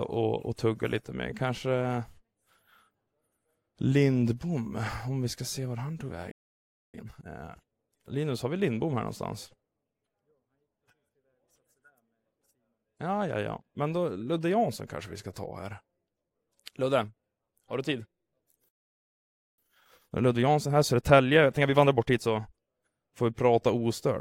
och, och tugga lite med. Kanske Lindbom, om vi ska se var han tog vägen. Eh, Linus, har vi Lindbom här någonstans? Ja, ja, ja. Men då Ludde Jansson kanske vi ska ta här. Ludde, har du tid? Ludvig Jansson här, Södertälje. Jag tänker att vi vandrar bort hit så får vi prata ostört.